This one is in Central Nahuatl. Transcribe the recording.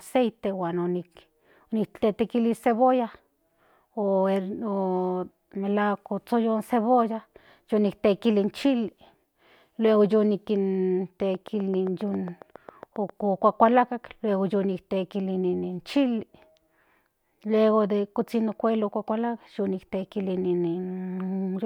aceite huan nik tetekilis cebolla o melahual otsoyon cebolla yu niktekili in chili luego yu nikintekili yu okuakalakatl luego yu niktekili in chili luego de kuzhin okuel okuakalakatl yi nikintekili yi